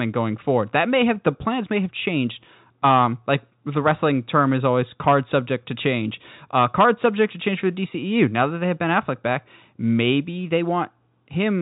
going forward. That may have the plans may have changed. Um, like the wrestling term is always card subject to change. Uh, card subject to change for the DCEU. Now that they have Ben Affleck back, maybe they want him